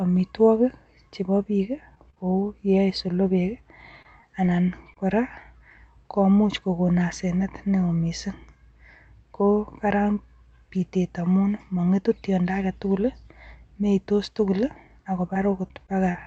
amitwogiik chebo biik. Kou yeyoe solobek, anan kora komuch kokoon asenet newoo missing.ko kararan bitet amun mongetu tiondoo agetugul i meitos tugul akobar okot